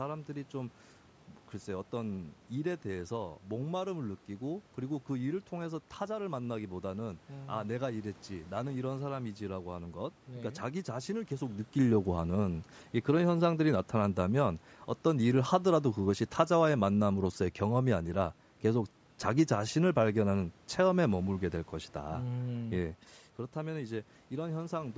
사람들이 좀 글쎄 어떤 일에 대해서 목마름을 느끼고 그리고 그 일을 통해서 타자를 만나기보다는 음. 아 내가 이랬지 나는 이런 사람이지라고 하는 것 네. 그러니까 자기 자신을 계속 느끼려고 하는 그런 현상들이 나타난다면 어떤 일을 하더라도 그것이 타자와의 만남으로서의 경험이 아니라 계속 자기 자신을 발견하는 체험에 머물게 될 것이다. 음. 예. 그렇다면 이제 이런 현상도